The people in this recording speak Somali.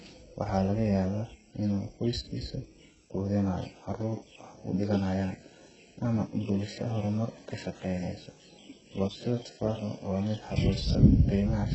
waxaa laga yaabaa in uu qoyskiisa quudinayo, caruur wax u dhiganayan, ama bulshada horumar ka shaqeynaayo. Goosashada tufaaxa waxay i xasuusisaa qiimaha